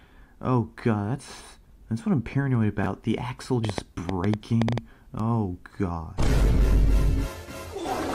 Oh, God, that's, that's what I'm paranoid about. The axle just breaking. Oh, God.